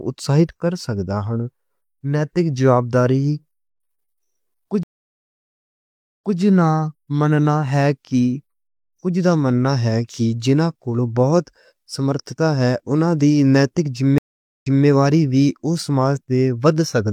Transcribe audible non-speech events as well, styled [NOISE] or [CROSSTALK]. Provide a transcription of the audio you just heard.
تسلیم کر سکدا ہے، نیتک جمہوری ذمہ داری [HESITATION] ہی کجھ نہ مننا ہے۔ کی کجھ نہ مننا ہے کہ جنہاں کول بہت سمرتھتا ہے۔ اوہناں دی نیتک ذمہ واری وی اس سماج وِچ ہونی چاہیدی